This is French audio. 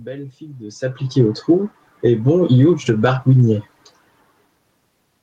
Belle fille de s’appliquer au trou, et bon iuge de barguigner.